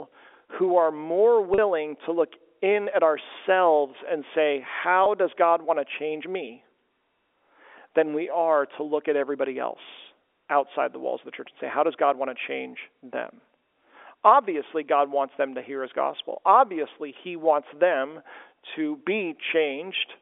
who are more willing to look in at ourselves and say, How does God want to change me? than we are to look at everybody else outside the walls of the church and say, How does God want to change them? Obviously, God wants them to hear his gospel. Obviously, he wants them to be changed